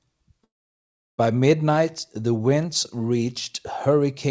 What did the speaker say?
By midnight the winds reached hurricane